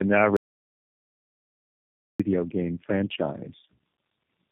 narrator video game franchise.